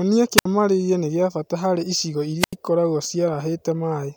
Kĩhonia kĩa Marĩria nĩ gĩa bata harĩ icigo irĩa ikoragwo ciarahĩte maĩ